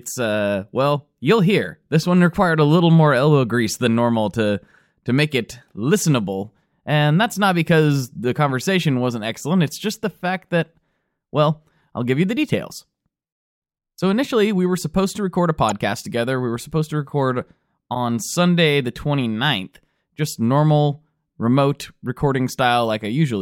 It's, uh, well, you'll hear. This one required a little more elbow grease than normal to, to make it listenable. And that's not because the conversation wasn't excellent, it's just the fact that, well, I'll give you the details. So initially, we were supposed to record a podcast together. We were supposed to record on Sunday the 29th, just normal remote recording style like I usually